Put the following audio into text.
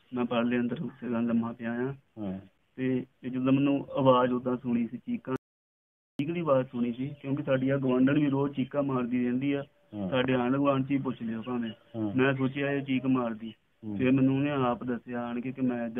ਮੈਂ ਪਰਲੇ ਅੰਦਰ ਉਸੇ ਉੱਤੇ ਲੰਮਾ ਪਿਆ ਆ ਹਾਂ ਤੇ ਜਦੋਂ ਮੈਨੂੰ ਆਵਾਜ਼ ਉਦਾਂ ਸੁਣੀ ਸੀ ਚੀਕਾਂ ਚੀਕ ਦੀ ਆਵਾਜ਼ ਸੁਣੀ ਸੀ ਕਿਉਂਕਿ ਸਾਡੀ ਆ ਗਵਾਂਢਣ ਵੀ ਰੋਜ਼ ਚੀਕਾਂ ਮਾਰਦੀ ਰਹਿੰਦੀ ਆ ਸਾਡੇ ਆਂਢ ਗੁਆਂਢ ਚ ਹੀ ਪੁੱਛ ਲਿਓ ਭਾਵੇਂ ਮੈਂ ਸੋਚਿਆ ਇਹ ਚੀਕ ਮਾਰਦੀ ਫਿਰ ਮੈਨੂੰ ਉਹਨੇ ਆਪ ਦੱਸਿਆ ਆਣ ਕੇ ਕਿ ਮੈਂ ਇਦਾਂ